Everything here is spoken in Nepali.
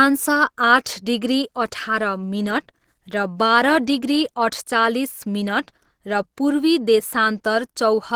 आठ डिग्री अठार मिनट र बाह्र डिग्री अठचालिस मिनट र पूर्वी देशान्तर